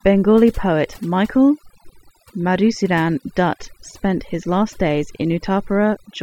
Bengali poet Michael Madhusudan Dutt spent his last days in Uttarpara